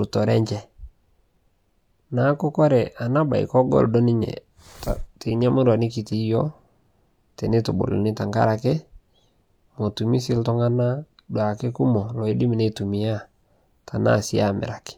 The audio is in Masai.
torutore enye neeku ore ena baye kegol ninye tina murua nikitii iyiook tenitubuluni tenkaraki matumizi oltung'anak duake kumok looidim nitumia tena sii aamiraki.